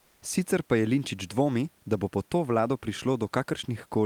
Sicer pa Jelinčič dvomi, da bo pod to vlado prišlo do kakršnih